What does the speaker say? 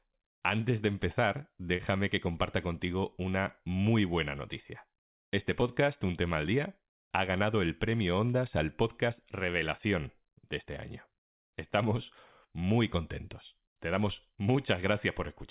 Antes de empezar, déjame que comparta contigo una muy buena noticia. Este podcast, Un tema al día, ha ganado el premio Ondas al podcast Revelación de este año. Estamos muy contentos. Te damos muchas gracias por